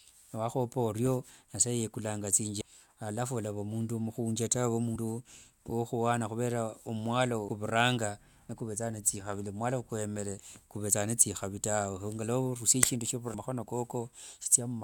nwahaopa oryo nyasae yekulanga tsingila. Alafu olaba mundu mhunje tawee omundu wahuwana hubera omwalo kubilanga nikubetsanga netsihavi omwalo kwemele kubetsanga netsikhavi tawe ngalwa olushia shindu shivilila mumahono koko shitsia